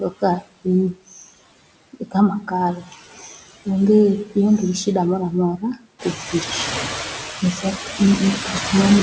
ka in ni kama kare. Ionge shida moro amora kuom tich